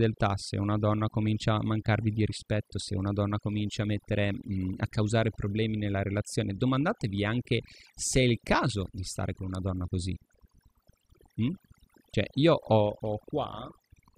fedeltà, se una donna comincia a mancarvi di rispetto, se una donna comincia a, mettere, mh, a causare problemi nella relazione, domandatevi anche se è il caso di stare con una donna così. Mm? Cioè, io ho, ho, qua